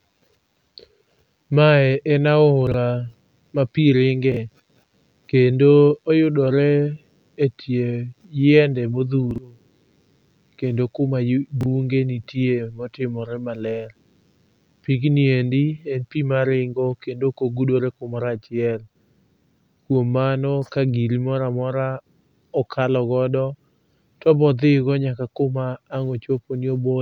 Mae en aora ma pi ringe. Kendo oyudore e tie yiende modhuro kendo kuma bunge nitie motimore maler. Pigniendi en pi maringo kendo ok ogudore kumoro achiel. Kuom mano ka giri moro amora okalogodo to obodhigo nyak kuma ong' ochopo ni